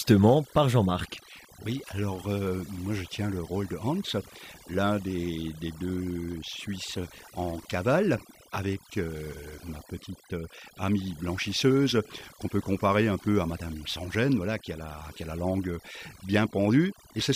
justement par Jean-Marc. Oui, alors euh, moi je tiens le rôle de Hans, l'un des, deux Suisses en cavale avec euh, ma petite euh, amie blanchisseuse, qu'on peut comparer un peu à Madame Sangène, voilà, qui a la, langue bien pendue. Et c'est